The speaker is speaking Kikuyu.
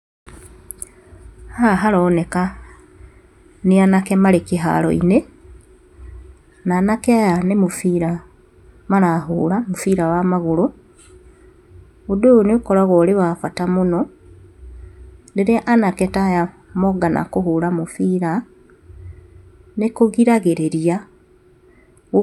Haha haroneka nĩ anake marĩ kĩharo-inĩ na anake aya nĩ mũbira marahũra, mũbira wa magũrũ. Ũndũ ũyũ nĩ ũkoragwo wĩ wa bata mũno rĩrĩa anake ta aya mongana kũhũra mũbira. Nĩkũrigagĩrĩria